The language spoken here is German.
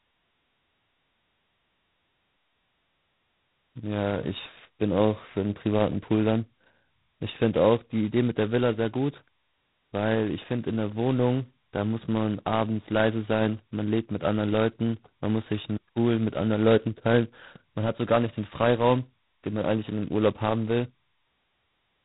Ja, ich f- bin auch für einen privaten Pool dann. Ich finde auch die Idee mit der Villa sehr gut, weil ich finde, in der Wohnung, da muss man abends leise sein, man lebt mit anderen Leuten, man muss sich einen Pool mit anderen Leuten teilen. Man hat so gar nicht den Freiraum, den man eigentlich in einem Urlaub haben will.